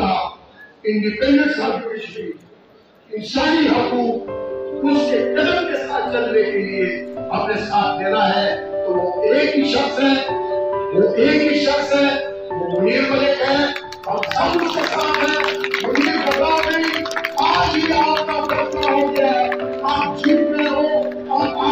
law independence of judiciary इंसानी हकूक उसके कदम के साथ चलने के लिए अपने साथ देना है तो वो एक ही शख्स है वो एक ही ये मलिक है और सब उसके साथ है मुझे पता नहीं आज ही आपका फैसला हो गया है आप जीत में हो और